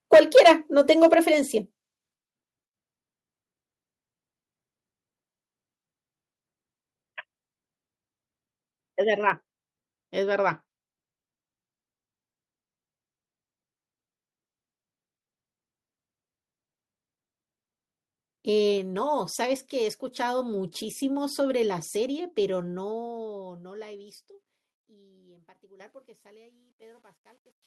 Cualquiera, no tengo preferencia. Es verdad, es verdad. Eh, no, sabes que he escuchado muchísimo sobre la serie, pero no, no la he visto. Y en particular porque sale ahí Pedro Pascal, que es chileno,